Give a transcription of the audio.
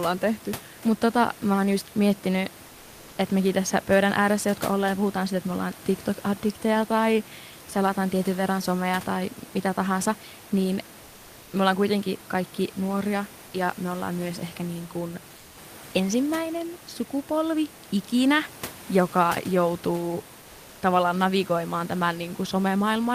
ollaan tehty. Mutta tota, mä oon just miettinyt, että mekin tässä pöydän ääressä, jotka ollaan puhutaan siitä, että me ollaan TikTok-addikteja tai selataan tietyn verran somea tai mitä tahansa, niin me ollaan kuitenkin kaikki nuoria ja me ollaan myös ehkä niin kuin ensimmäinen sukupolvi ikinä, joka joutuu tavallaan navigoimaan tämän niin kuin somemaailman